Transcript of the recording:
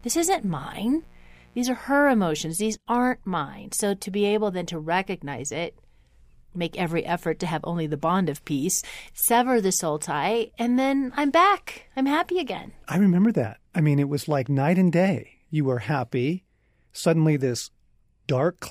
This isn't mine. These are her emotions. These aren't mine. So to be able then to recognize it make every effort to have only the bond of peace, sever the soul tie, and then I'm back. I'm happy again. I remember that. I mean, it was like night and day. You were happy. Suddenly, this dark